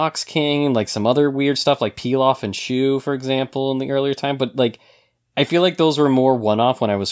Ox King, like some other weird stuff, like Pilaf and Shu, for example, in the earlier time. But like, I feel like those were more one off when I was